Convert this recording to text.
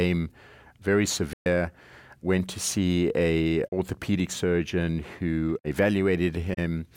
very severe. Went to see a orthopedic surgeon who evaluated him